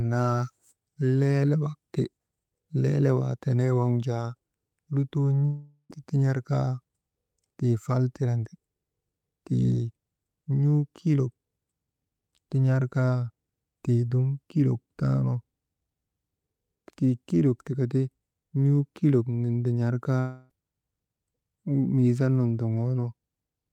leelewak ti, leelewaa tenee waŋ jaa lutoo tin̰ar kaa tii faltirandi. Tii n̰uu kilok nindin̰ar kaa,« hesitation» miizan nun ndoŋoonu